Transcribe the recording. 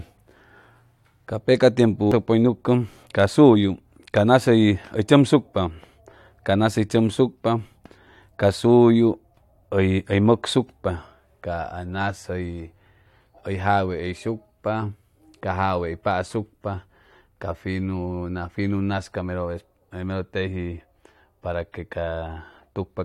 ca peca tiempu pʉynucʉ ca suyu ca nas hʉy tzʉmsupa ca nas hʉy tzʉmsupa ca suyu hʉy hʉy mʉcsucpa ca nas hʉy hʉy jawe hʉyshucpa ca jawe hʉy pasucpa ca finu finu nas cap mero mero teji para que ca tukpa